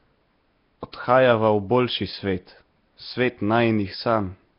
Odhajava v boljši svet, svet najinih sanj.